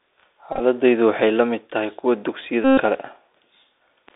Xaaladdaydu waxay la mid tahay kuwa dugsiyada kale.